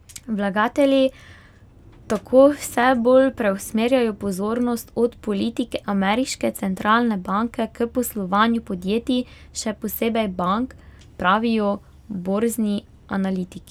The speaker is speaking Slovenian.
Vlagatelji tako vse bolj preusmerjajo pozornost od politike ameriške centralne banke k poslovanju podjetij, še posebej bank, pravijo borzni analitiki.